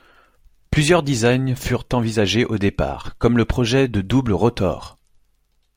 Plusieurs designs furent envisagés au départ, comme le projet de double rotor.